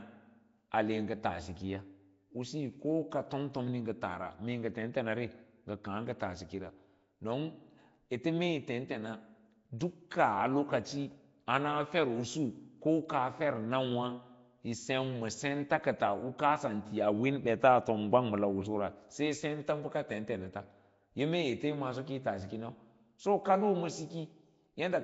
ale nga taa sikiya usiyo ko ka tomtmr nga taara mee nga tenteanri nga kaa nga taa sikira don ete mee yi tetens duka a lokacin hana fev usu o kaa fernawa yi sem ma sents kata u kaas an ti a win bets a tom gwng a lau usura sai sent baka tentena ye mee ets ma siki yadda